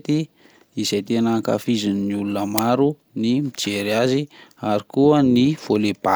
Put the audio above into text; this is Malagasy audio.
izay tena ankafizin'ny olona maro ny mijery azy ary koa ny volley